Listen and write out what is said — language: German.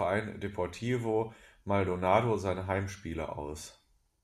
Deportivo Maldonado seine Heimspiele aus.